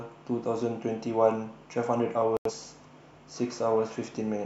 two thousand twenty one twelve hundred hours six hours fifteen